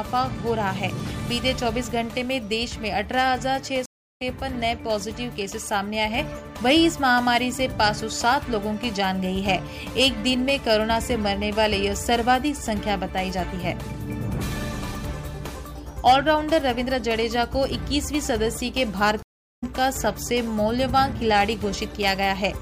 हो रहा है बीते 24 घंटे में देश में अठारह नए पॉजिटिव केसेस सामने आए हैं वहीं इस महामारी से पाँच लोगों की जान गई है एक दिन में कोरोना से मरने वाले यह सर्वाधिक संख्या बताई जाती है ऑलराउंडर रविंद्र जडेजा को 21वीं सदस्य के भारतीय का सबसे मूल्यवान खिलाड़ी घोषित किया गया है